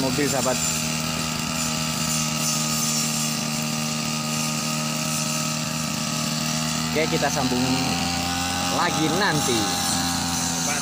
mobil sahabat oke kita sambung lagi nanti sahabat